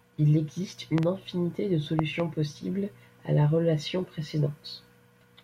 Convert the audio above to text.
Il existe une infinité de solutions possibles à la relation précédente.